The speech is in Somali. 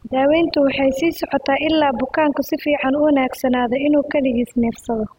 Daaweyntu way sii socotaa ilaa bukaanku si fiican u wanaagsanaado inuu kaligiis neefsado.